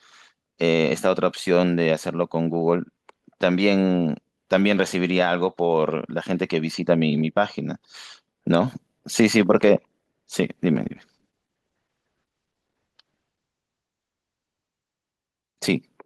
eh, esta otra opción de hacerlo con Google también, también recibiría algo por la gente que visita mi, mi página. ¿No? Sí, sí, porque... Sí, dime, dime. Sí,